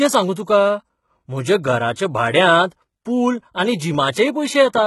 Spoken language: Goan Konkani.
सांगू तुका. म्हज्या घराच्या भाड्यांत पूल आनी जिमाचेय पयशे येतात.